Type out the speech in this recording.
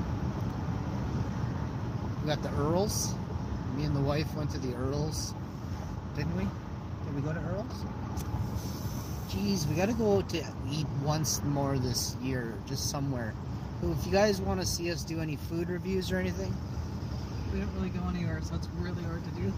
We got the Earls. Me and the wife went to the Earls. Didn't we? Did we go to Earls? Geez, we gotta go to eat once more this year, just somewhere. If you guys want to see us do any food reviews or anything, we don't really go anywhere, so it's really hard to do